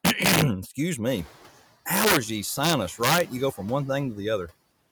excuse me, allergies, sinus, right? You go from one thing to the other